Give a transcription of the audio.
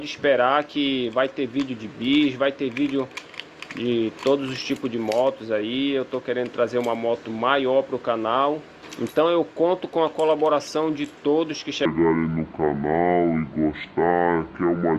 esperar que vai ter vídeo de bis, vai ter vídeo de todos os tipos de motos aí. Eu estou querendo trazer uma moto maior para o canal. Então eu conto com a colaboração de todos que chegarem no canal e gostar, quer é uma